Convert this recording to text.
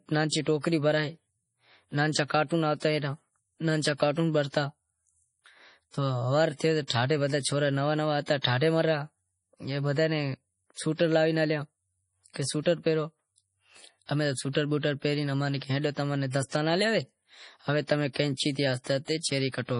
ناں ٹوکری بھرائیں ناں کارٹون ناں ہاتھ ڈیں ناں کارٹون بھرتا تو ہوارے چھورا نواں نواں ہتا ٹھاڈے مرے ریا ایئں بدہا نیں سوئیٹر لاوی ہالیا، امیں سوئیٹر بوئیٹر پہرے دستانا